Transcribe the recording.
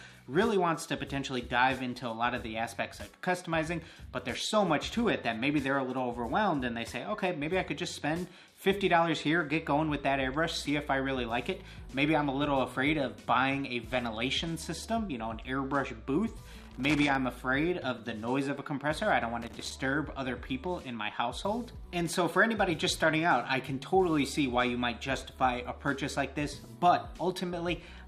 really wants to potentially dive into a lot of the aspects of customizing, but there's so much to it that maybe they're a little overwhelmed and they say, okay, maybe I could just spend $50 here, get going with that airbrush, see if I really like it. Maybe I'm a little afraid of buying a ventilation system, you know, an airbrush booth. Maybe I'm afraid of the noise of a compressor. I don't wanna disturb other people in my household. And so for anybody just starting out, I can totally see why you might justify a purchase like this, but ultimately,